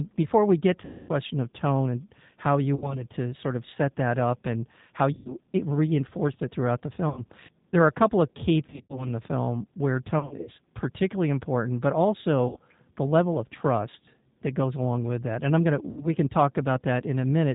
before we get to question of tone and how you to sort of set that up and how you it reinforced it throughout the film there are a couple of key people in the film where tone is particularly important but also the level of trust that goes along with that and I'm going to we can talk about that in a minute